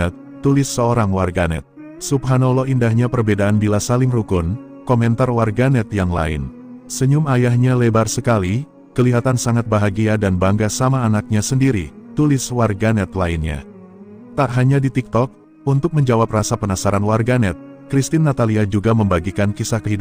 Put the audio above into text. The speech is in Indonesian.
tulis seorang warganet. Subhanallah indahnya perbedaan bila saling rukun, komentar warganet yang lain. Senyum ayahnya lebar sekali, kelihatan sangat bahagia dan bangga sama anaknya sendiri, tulis warganet lainnya. Tak hanya di TikTok, untuk menjawab rasa penasaran warganet, Christine Natalia juga membagikan kisah